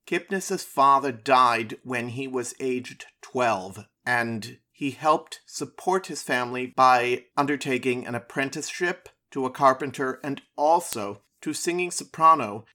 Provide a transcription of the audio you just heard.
Kipnis's father died when he was aged 12, and he helped support his family by undertaking an apprenticeship to a carpenter and also to singing soprano